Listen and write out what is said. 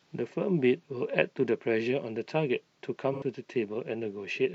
the firm bid will add to the pressure on the target to come to the table and negotiate